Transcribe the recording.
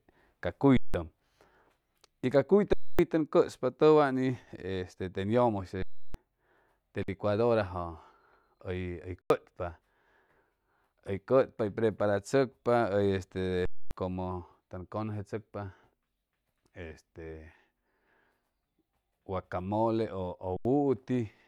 ca cuytʉm y ca cuytʉm yʉji tʉn cʉspa tʉwan'is este ten yʉmʉs hʉy te licuadorajʉ hʉy hʉy cʉtpa hʉy cʉtpa hʉy preparachʉcpa hʉy este como tʉn cʉnʉsechʉcpa este wacamole ʉ ʉ wuti